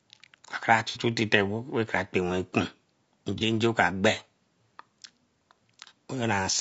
rakara chu chu titenru weh kra kunwe kun njinjo kagbe. Ara